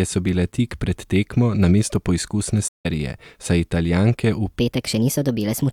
so bile tik pred tekmo namesto poizkusne serije, saj Italijanke v petek še niso dobile